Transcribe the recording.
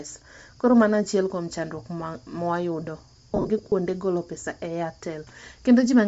pesa. Koro mano achiel kuom chandruok ma wayudo ,onge kuonde golo pesa e Airtel kendo jii